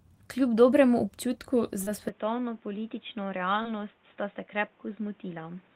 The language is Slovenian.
Kljub dobremu občutku za svetovno politično realnost sta se krepko zmotila.